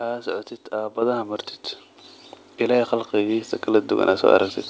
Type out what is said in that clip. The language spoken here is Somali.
adh socotidh aa badhaxaa martidh, illahey qalqilkesa kaladuwan adh soaraktidh,